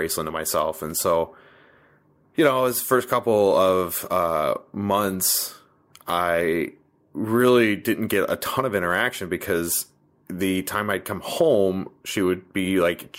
Graceland to myself. And so, you know, his first couple of uh, months I really didn't get a ton of interaction because the time I'd come home, she would be like